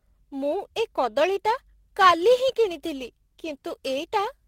ମୁଁ ଏ କଦଳୀଟା କାଲି ହିଁ କିଣିଥିଲି, କିନ୍ତୁ ଏଇଟା